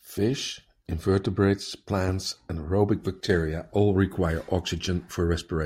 Fish, invertebrates, plants, and aerobic bacteria all require oxygen for respiration.